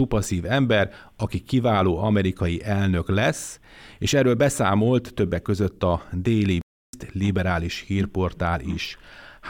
csupaszív ember, aki kiváló amerikai elnök lesz, és erről beszámolt többek között a Daily Beast liberális hírportál is.